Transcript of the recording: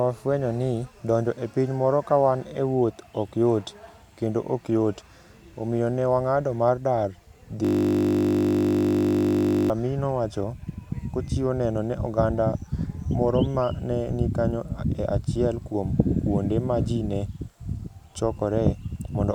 wafwenyo ni, donjo e piny moro ka wan e wuoth ok yot, kendo ok yot, omiyo ne wang'ado mar dar dhi Rami nowacho, kochiwo neno ne oganda moro ma ne ni kanyo e achiel kuom kuonde ma ji ne chokoree mondo